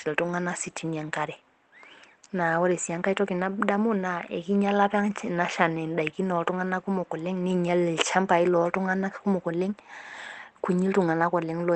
iltunganak sitini enkare. naa ore sii enkae toki nadamu naa ekingiala apa Ina Shana idaikin ooltunganak nkumok oleng. neingial ilchampai looltunganak kumok oleng. kunyil iltunganak oleng